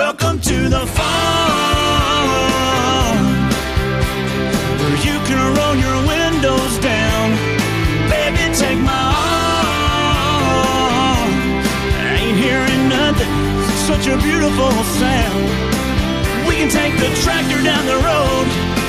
beautiful sound. We can take the tractor down.